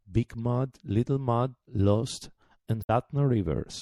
Big Mud, Little Mud, Lost, and Sulatna rivers.